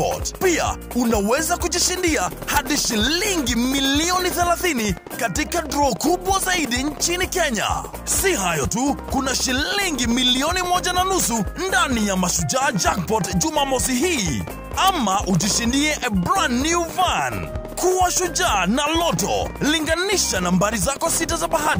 Pia unaweza kujishindia hadi shilingi milioni 30 katika draw kubwa zaidi nchini Kenya. Si hayo tu, kuna shilingi milioni moja na nusu ndani ya Mashujaa Jackpot Jumamosi hii, ama ujishindie a brand new van kuwa shujaa na Loto. Linganisha nambari zako sita za bahati